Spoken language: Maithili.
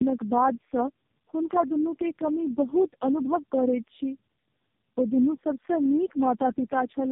बादसँ हुनकादुनूकेँ कमी बहुत अनुभव करैत छी। ओदुनू सबसँ नीक माता पिता छलाह।